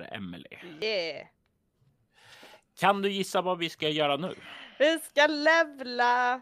Emelie. Yeah. Kan du gissa vad vi ska göra nu? Vi ska levla.